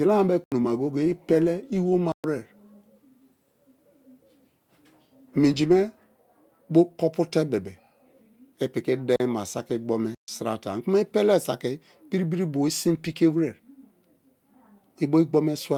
etela me bo kuno goye-goye i pele iwomawere. Minji me bo kopu te bebe-e i piki saki dien ma igbome sira te ani kuma i pelari saki biri-biri bio i si̱n pike were i bo igbome swai